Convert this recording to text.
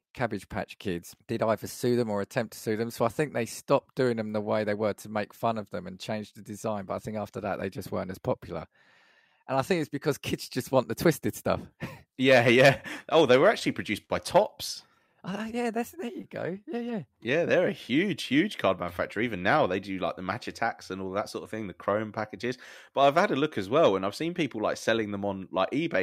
Cabbage Patch Kids did either sue them or attempt to sue them. So I think they stopped doing them the way they were to make fun of them and changed the design. But I think after that, they just weren't as popular. And I think it's because kids just want the twisted stuff. yeah, yeah. Oh, they were actually produced by Topps. Uh, yeah, that's there you go. Yeah, yeah. Yeah, they're a huge, huge card manufacturer. Even now, they do like the Match Attax and all that sort of thing, the chrome packages. But I've had a look as well, and I've seen people like selling them on like eBay